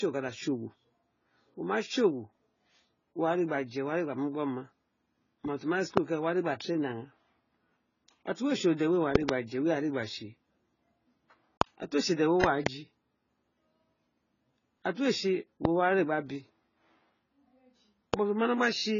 owo wo ka dá tsi éè owo mo ma tsi owo wo wa rí gbaje wo wa rí gba mu gbu oma oma tì rì gba train aghaan ira br we tsè owo we wa ri gba je we wa rí gba mo ira ti uwo we tsi ee wo wa re gba jí ira ti uwo we tsi ee wo wa re gba bi wo ma nõ gba tsi.